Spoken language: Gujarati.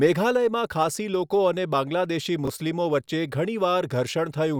મેઘાલયમાં ખાસી લોકો અને બાંગ્લાદેશી મુસ્લિમો વચ્ચે ઘણીવાર ઘર્ષણ થયું